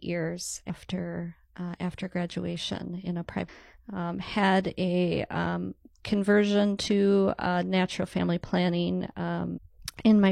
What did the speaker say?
years after, uh, after graduation in a private Um, had a um, conversion to uh, natural family planning um, in my